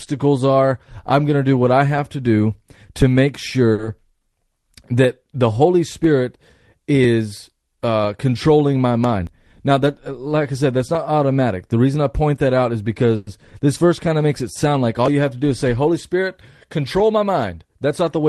obstacles are. I'm going to do what I have to do to make sure that the Holy Spirit is uh, controlling my mind. Now that, uh, like I said, that's not automatic. The reason I point that out is because this verse kind of makes it sound like all you have to do is say, "Holy Spirit, control my mind." That's not the way